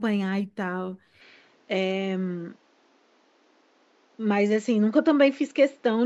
acompanhar e tal. É, mas assim, nunca também fiz questão